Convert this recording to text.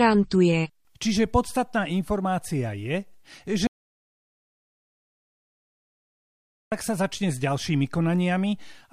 negarantuje. Čiže podstatná informácia je, že tak sa začne s ďalšími konaniami,